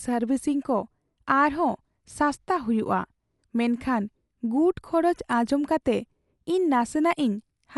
servicing ᱠᱚ ᱟᱨᱦᱚᱸ ᱥᱟᱥᱛᱟ ᱦᱩᱭᱩᱜᱼᱟ, ᱢᱮᱱᱠᱷᱟᱱ ᱜᱩᱴ ᱠᱷᱚᱨᱚᱪ ᱟᱧᱡᱚᱢ ᱠᱟᱛᱮ ᱤᱧ ᱱᱟᱥᱮᱱᱟᱜ ᱤᱧ